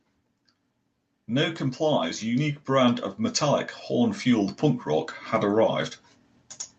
NoComply's unique brand of "metallic, horn fueled punk rock" had arrived.